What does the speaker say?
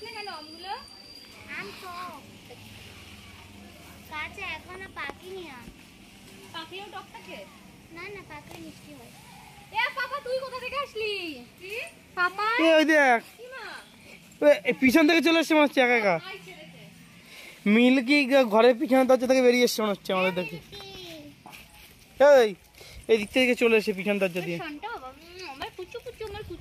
কেন আমগুলো আম তো এখনো পাকেনি আম পাকেও খেয়ে না না পাকলে মিষ্টি হয় তুই আসলি পাপা দেখ পিছন থেকে চলে আসছে মাছ একা একা মিল্কি ঘরের পিছনে দরজা থেকে বেরিয়ে এসছে মনে হচ্ছে আমাদের দেখে এই এদিক থেকে চলে এসে পিছন দরজা দিয়ে